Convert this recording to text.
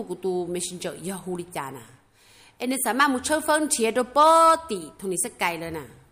của tụi messenger giờ hồ đi chả nè em sản mà một chơi phân chia đồ bỏ thì thằng này sẽ cài rồi nè